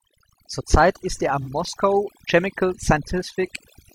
Zurzeit ist er am "Moscow Chemical Scientific